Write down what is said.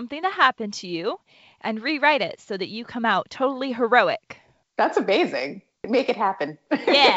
something that happened to you and rewrite it so that you come out totally heroic. That's amazing. Make it happen. Yeah.